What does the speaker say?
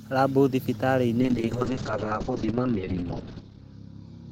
Rambu thibitarĩ-inĩ ihũthĩkaga gũthima mĩrimũ